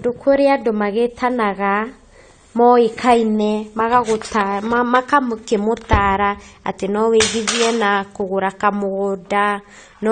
kũrĩ andũ magĩtanaga, moĩkaine, magakĩmũtara, atĩ no wigĩthie na kugũra kamũgũnda, no